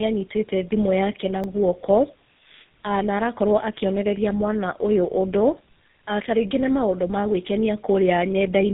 nĩanyitĩte thimũ yake na guoko. Na arakorwo akĩonereria mwana ũyũ ũndũ, ta rĩngĩ nĩ maũndũ ma gwĩkenia kũrĩa nyenda-inĩ.